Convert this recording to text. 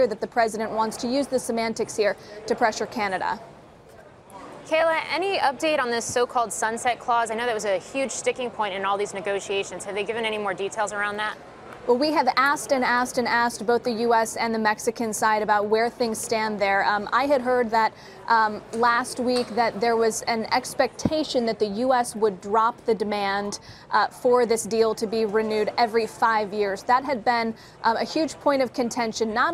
that the president wants to use the semantics here to pressure Canada. Kayla, any update on this so-called sunset clause? I know that was a huge sticking point in all these negotiations. Have they given any more details around that? Well, we have asked and asked and asked both the U.S. and the Mexican side about where things stand there. Um, I had heard that um, last week that there was an expectation that the U.S. would drop the demand uh, for this deal to be renewed every five years. That had been um, a huge point of contention, not